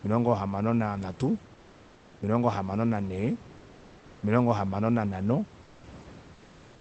omilongo hamano nanhatu omilongo hamano nanhee omilongo hamano nanhano